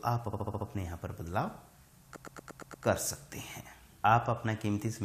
आप अपने यहाँ पर बदलाव कर सकते हैं आप अपना कीमती समय